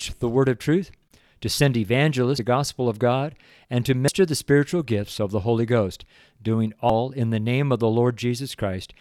the word of truth to send evangelists gospel of God, and to minister the spiritual gifts of the Holy Ghost, doing all in the name of the Lord Jesus Christ,